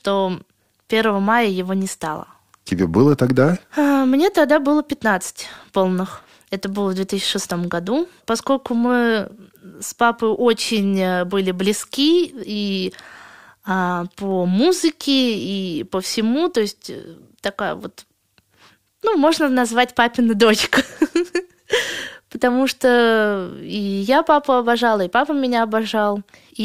что 1 мая его не стало. Тебе было тогда? А, мне тогда было 15 полных. Это было в 2006 году. Поскольку мы с папой очень э, были близки и а, по музыке, и по всему, то есть э, такая вот, ну, можно назвать папина дочка. Потому что и я папу обожала, и папа меня обожал.